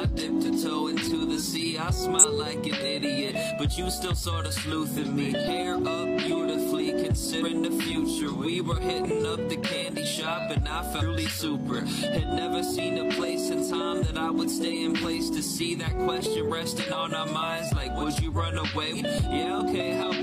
I dipped a toe into the sea. I smiled like an idiot, but you still saw the sleuth in me. Hair up beautifully considering the future. We were hitting up the candy shop and I truly super. Had never seen a place and time that I would stay in place to see that question resting on our minds like, would you run away Yeah, okay, how